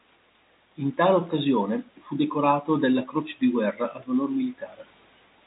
In tale occasione fu decorato della Croce di guerra al valor militare.